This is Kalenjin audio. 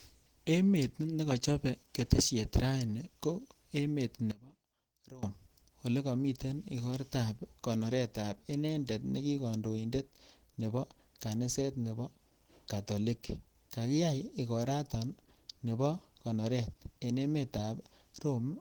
Emet ne kachape ketesiet raini ko emet nepo Rome. Ole kamite ikortap konoret ap inendet ne ki kandoindet nepo kaniset nepo Katoliki. Kakiyai ikoranatak nepo konoret eng' emetap Rome,